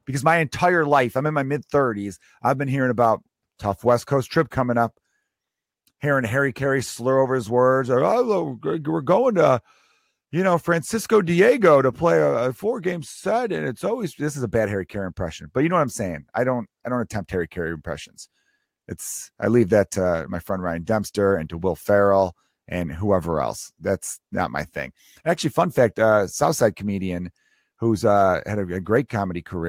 Because my entire life, I'm in my mid 30s, I've been hearing about tough West Coast trip coming up, hearing Harry Caray slur over his words, or, oh, we're going to, you know, Francisco Diego to play a, a, four game set. And it's always, this is a bad Harry Caray impression, but you know what I'm saying? I don't, I don't attempt Harry Caray impressions it's I leave that to my friend Ryan Dempster and to Will Ferrell and whoever else. That's not my thing. Actually, fun fact: uh, Southside comedian who's uh, had a, a, great comedy